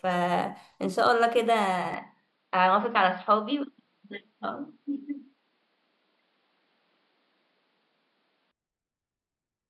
فإن شاء الله كده أعرفك على صحابي